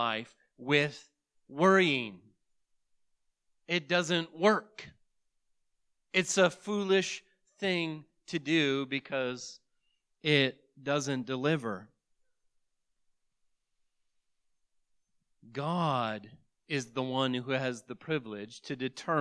life with worrying. It doesn't work. It's a foolish thing to do because it doesn't deliver. God is the one who has the privilege to determine